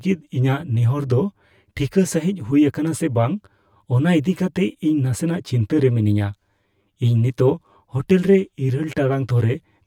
ᱞᱟᱹᱜᱤᱫ ᱤᱧᱟᱹᱜ ᱱᱮᱦᱚᱨ ᱫᱚ ᱴᱷᱤᱠᱟᱹ ᱥᱟᱹᱦᱤᱡ ᱦᱩᱭ ᱟᱠᱟᱱᱟᱥᱮ ᱵᱟᱝ ᱚᱱᱟ ᱤᱫᱤ ᱠᱟᱛᱮ ᱤᱧ ᱱᱟᱥᱮᱱᱟᱜ ᱪᱤᱱᱛᱟᱹ ᱨᱮ ᱢᱤᱱᱟᱹᱧᱟ ᱾ ᱤᱧ ᱱᱤᱛᱚᱜ ᱦᱳᱴᱮᱞ ᱨᱮ ᱘ ᱴᱟᱲᱟᱜ ᱫᱷᱚᱨᱮ